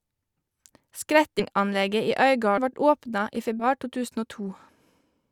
Skretting-anlegget i Øygarden vart åpna i februar 2002.